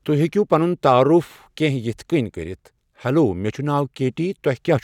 تُہۍ ہیکِو پنُن تعارُف کٮ۪نٛہہ یِتھ کٔنۍ کٔرِتھ 'ہیلو، مےٚ چھُ ناو کیٹی، تُۄہہِ کیا